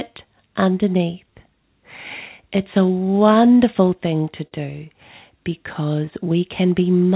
underneath. It's a wonderful thing to do because we can be